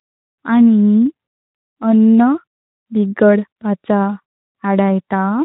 आनी अन्न बिगडपाच आडायता,